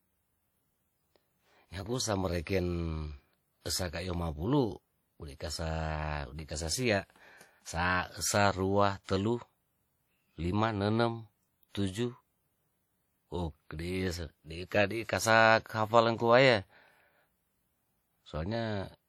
Nabusa moreken sagayo mapulu' udi'kasa, udi'kasasia' sa, roa, telu, lima nenem, tujuh, wo de'eze deikadi kasa khalfal lengkowaye soalnya